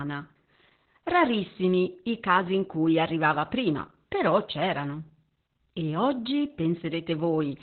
Rarissimi i casi in cui arrivava prima, però c'erano. E oggi, penserete voi,